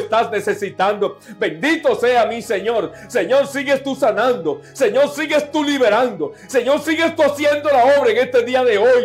estás necesitando. Bendito sea mi Señor. Señor, sigues tú sanando. Señor, sigues tú liberando. Señor, sigues tú haciendo la obra en este día de hoy.